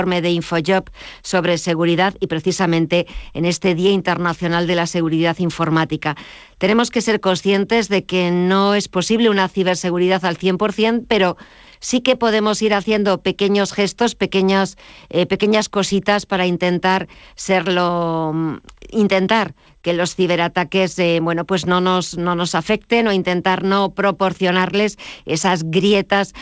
de InfoJob sobre seguridad y precisamente en este Día Internacional de la Seguridad Informática. Tenemos que ser conscientes de que no es posible una ciberseguridad al 100%, pero sí que podemos ir haciendo pequeños gestos, pequeñas, eh, pequeñas cositas para intentar serlo, mm, intentar que los ciberataques eh, bueno, pues no nos, no nos afecten o intentar no proporcionarles esas grietas